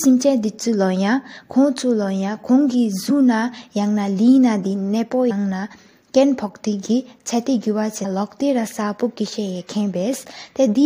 བུག་སིམ་ཆ་དི་ཆུ་ལོ་ཡང་ཀོང་གི་ཟུ་ན། ཡ་ན་ཀོང་གི་ལེ་ན་པོ་ཡ་ན་ཀེན་ཕོག་ཏེ་གི། ཆེ་ཡི་གུ་བ་ཆ་ན་ལོ་སར་བ་ས་པོ་ཀེས་ཡས་པོ་བཡ།